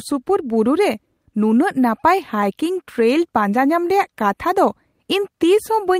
ᱥᱩᱨᱼᱥᱩᱯᱩᱨ ᱵᱩᱨᱩᱨᱮ ᱱᱩᱱᱟᱹᱜ ᱱᱟᱯᱟᱭ ᱦᱟᱭᱠᱤᱝ ᱴᱨᱮᱭᱞ ᱯᱟᱸᱡᱟᱧᱟᱢ ᱨᱮᱭᱟᱜ ᱠᱟᱛᱷᱟ ᱫᱚ ᱤᱧ ᱛᱤᱥᱦᱚᱸ ᱵᱟᱹᱧ